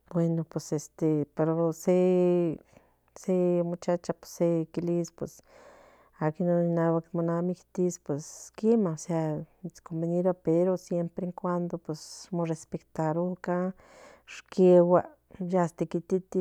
Bueno pues se muchacha se kiles pus aquí naguatl ni namiktis tus convinirua siempre cuando no respetarucan ishquegua yaa tetiquiti